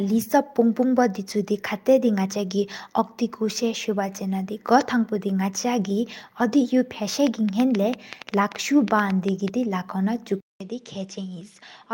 སྤུང་སྤུང་བོ་དི་ཁ་སྟེ་དི་ནག་ཆ་གི། ཨོཀ་ཏི་ཀུས་སུ་གསང་བ་ཆེ་ན་དི་སྒོ་ཐང་པོ་འདིན། ནག་ཆ་གི་འདེ་ཡུག་ཕྱགས་ས་གི་གཉེན་ལས། ལགས་སུ་བཀ་ཧོ་དེ་ལ་སྐུ་དི་སྐོད་ཆེན་ངིན།